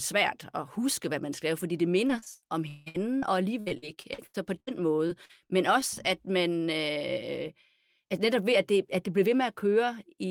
svært at huske, hvad man skal lave, fordi det minder om hinanden, og alligevel ikke. ikke? Så på den måde. Men også, at man... Øh, at netop ved, at det, at det blev ved med at køre i,